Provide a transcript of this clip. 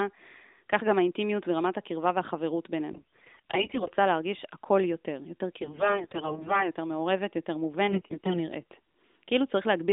כך גם האינטימיות ורמת הקרבה והחברות בינינו. הייתי רוצה להרגיש הכל יותר, יותר קרבה, יותר אהובה, יותר מעורבת, יותר מובנת, יותר נראית. כאילו צריך להגביר